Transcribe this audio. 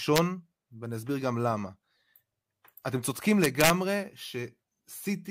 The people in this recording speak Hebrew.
הראשון, ואני אסביר גם למה. אתם צודקים לגמרי שסיטי,